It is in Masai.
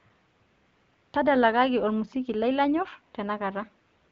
tadalakaki olmusiki lai lanyorr tenakata